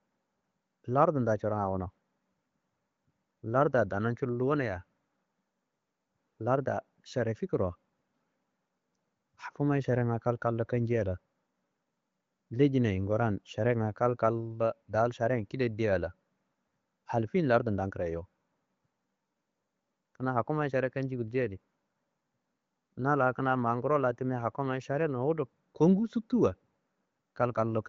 lardunda coronga wunu, lardua danum cullo wuniya larda šara fi kuro? Hakumayi šaranga kalkalo kancia la? Lejinayi ngoran šaranga kalkallo daal šarayen kida dia la? Hal fin lardundan kirayo? Kuna hakumayi kuna šara kanci gulciadi na laa ma nguro la ma timea ma šara nowudu konngu sutuwa kalkalo